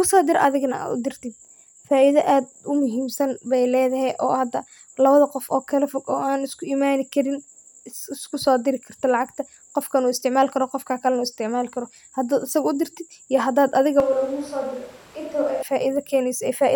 kusodirah adegana aa u deertoh, faitha aad u mahimsan bay leethaya oo hada awatha Qoof oo kalafoog oo anah isku imanikarin isku so derikartoh lacag Qoofka wuu isticmalkarah Qoofkali nah wuu isticmalkaroh handa asaga u deertid iyo handa adegabo lagu so deerayo intabo AA faitho kaheelysit mise faitha